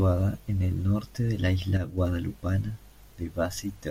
situada en el norte de la isla guadalupana de Basse-Terre.